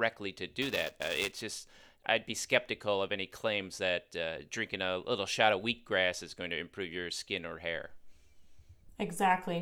directly to do that. Uh, it's just I'd be skeptical of any claims that uh, drinking a little shot of wheatgrass is going to improve your skin or hair. Exactly.